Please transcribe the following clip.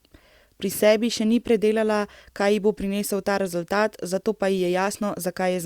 Pri sebi še ni predelala, kaj ji bo prinesel ta rezultat, zato pa ji je jasno, zakaj je